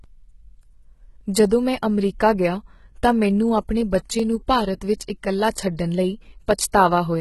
ਜਦੋਂ ਮੈਂ ਅਮਰੀਕਾ ਗਿਆ ਤਾਂ ਮੈਨੂੰ ਆਪਣੇ ਬੱਚੇ ਨੂੰ ਭਾਰਤ ਵਿੱਚ ਇਕੱਲਾ ਛੱਡਣ ਲਈ ਪਛਤਾਵਾ